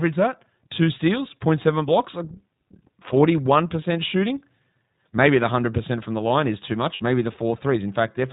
average that? Two steals, 0.7 blocks, like 41% shooting. Maybe the 100% from the line is too much. Maybe the four threes. In fact, definitely